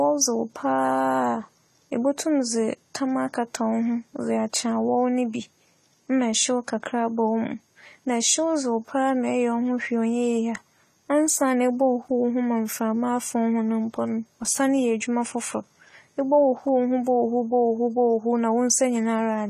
awͻw dze wo paa ibotum dze tam akata wo ho dze akye awͻw no bi ma hyew kakra aba wo mu. Na hyew dze wo paa ma eyɛ woho hwee a ͻnnyɛ yie a, ansaana ibohuhuw woho ma mframa afa woho no, ͻsan yɛ edwuma fofor. Ibohuhuw woho bohuhuw bohuhuw bohuhuw na wo nsa nyinara